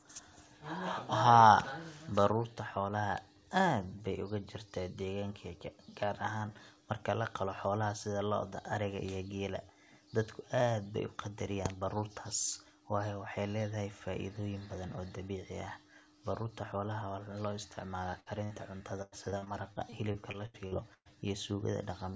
Haa, baruurta xoolaha aad bay uga jirtaa deegaankayga, gaar ahaan marka la qalo xoolaha sida lo’da, ariga, iyo geela. Dadku aad bay u qadariyaan baruurtaas, waayo waxay leedahay faa’iidooyin badan oo dabiici ah. Baruurta xoolaha waxaa loo isticmaalaa karinta cuntada, sida maraqa, hilibka la shiilo, iyo suugada